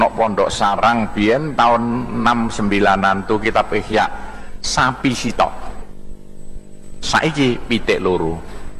nok pondok sarang bien tahun 69an kita pihya sapi sitok. Saiki pitik loro.